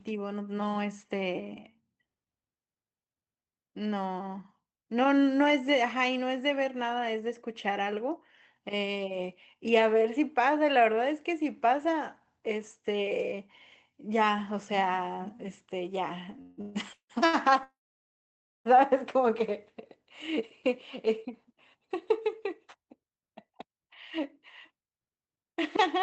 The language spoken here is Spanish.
no, no este... No, no, no es de, ajá, y no es de ver nada, es de escuchar algo. eh, y a ver si pasa, la verdad es que si pasa, este, ya, o sea, este, ya, ¿sabes? Como que,